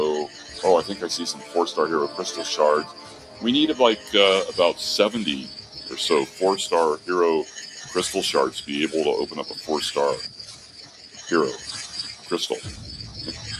Oh, I think I see some four-star hero crystal shards. We need like uh, about 70 or so four-star hero crystal shards to be able to open up a four-star hero crystal.